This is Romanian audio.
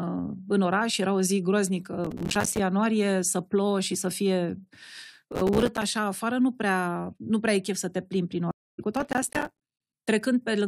uh, în oraș, era o zi groaznică, în 6 ianuarie, să plouă și să fie uh, urât așa afară, nu prea, nu prea e chef să te plimbi prin oraș. cu toate astea, trecând pe